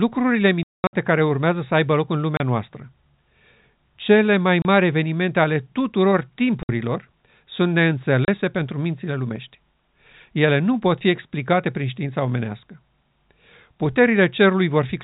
lucrurile minunate care urmează să aibă loc în lumea noastră. Cele mai mari evenimente ale tuturor timpurilor sunt neînțelese pentru mințile lumești. Ele nu pot fi explicate prin știința omenească. Puterile cerului vor fi